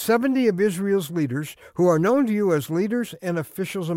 70 of Israel's leaders who are known to you as leaders and officials